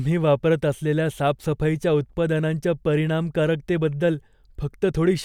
वापरत असलेल्या साफसफाईच्या उत्पादनांच्या परिणामकारकतेबद्दल फक्त थोडी